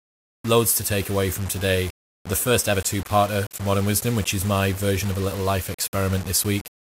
Loads to take away from today the first ever two parter for Modern Wisdom, which is my version of a little life experiment this week.